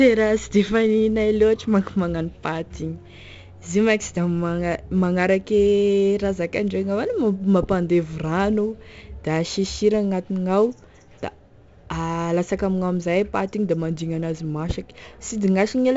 raha sy de faninay loatry manko e magnano pâte igny, izy mein ko sy da magnaraky e magnaraky e raha zakaindreo igny avao, mampandevy rano, da asia sira agnatign'ao da alatsaky amignao amin'izay e pâte igny da mandigny an'azy masaky, sy dignasagny